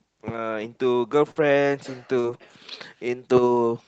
uh into girlfriends into into